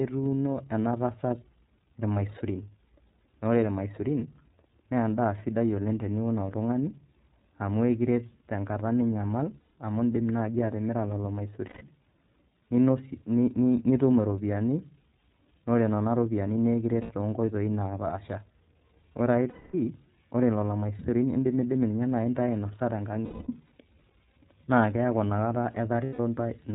etuuno ena tasat ilmaisurin. Naa wore ilmaisurin, naa endaa sidai oleng' teniun oltungani, amu ekiret tenkata ninye ninyamal amu iindim naaji atimira lelo maisurin, ninosie nitum iropiyiani, naa wore niana ropiyiani naa ekiret toonkoitoi naapaasha. Wore aitoki, wore lelo maisurin indimidimi ninye naai intae ainosa tenkang' naa keaku inakata etareto intae